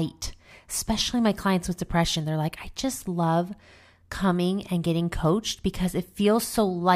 light, especially my clients with depression. They're like, I just love coming and getting coached because it feels so light.